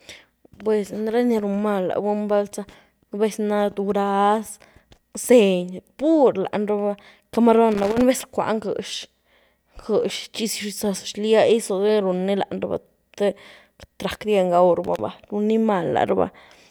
Pues ranii run mal la buny, val za, nu’ vez nah duraz, zény, pur lany ra’ba, camaron na, gula nu’ vez rcuany gyx, gyx chi zaz xlia ghy siuny runy lany raba, te cat racdi gan gaw raba nii va, runy mal lah raba’,